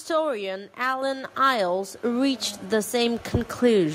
historian Allen Eyles reached the same conclusion.